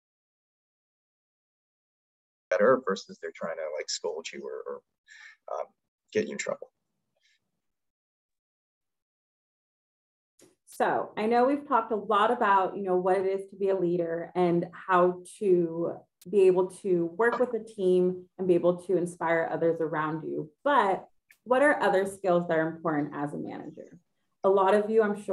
better versus they're trying to like scold you or, or um, get you in trouble so i know we've talked a lot about you know what it is to be a leader and how to be able to work with a team and be able to inspire others around you but what are other skills that are important as a manager? A lot of you, I'm